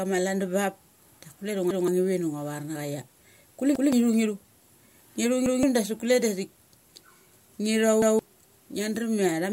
cha ma landum bub. Kule da ngua vung ivi da ngua var na chaia kule ma ngi thu. ngi thu. Ngi thu dasik ngi thu aung. Nga drum ia tha